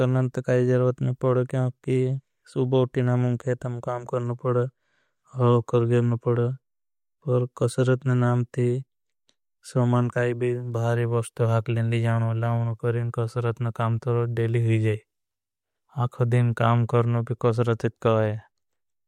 करना काई जारवत नहीं पड़ा। सुभोटी नामां केतम काम करना पड़ा कर गरना पड़ा। कशरतना नाम ती सोमान काई भी बहारे वस्तो हाक। लेन ले जाना परें कशरतना काम तो रोज डेली हुई जई। दिन काम करनो भी कशरतित कवाई